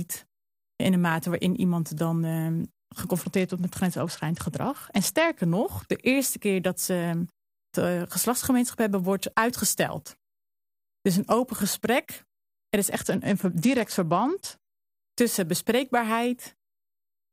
ziet. In de mate waarin iemand dan ehm, geconfronteerd wordt met grensoverschrijdend gedrag. En sterker nog, de eerste keer dat ze de eh, geslachtsgemeenschap hebben, wordt uitgesteld. Dus een open gesprek. Er is echt een, een direct verband tussen bespreekbaarheid